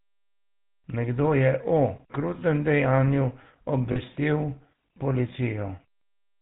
Nekdo je o krutem dejanju obvestil policijo.